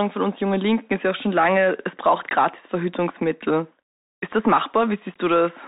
von uns jungen Linken ist ja auch schon lange, es braucht gratis Verhütungsmittel. Ist das machbar? Wie siehst du das?